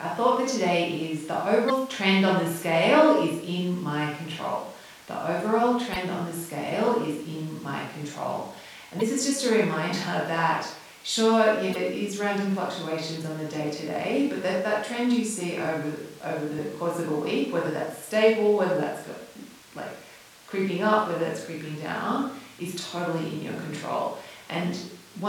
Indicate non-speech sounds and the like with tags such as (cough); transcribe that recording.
our thought for today is the overall trend on the scale is in my control. The overall trend on the scale is in my control. And this is just a reminder (laughs) that, sure, you know, there is random fluctuations on the day to day, but that, that trend you see over, over the course of a week, whether that's stable, whether that's go, like creeping up, whether it's creeping down, is totally in your control. And one